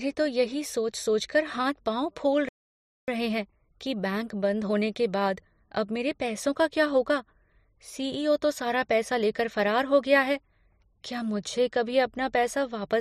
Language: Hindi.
तो यही सोच सोचकर हाथ पाँव फूल रहे हैं कि बैंक बंद होने के बाद अब मेरे पैसों का क्या होगा, सीईओ तो सारा पैसा लेकर फरार हो गया है? क्या मुझे कभी अपना पैसा वापस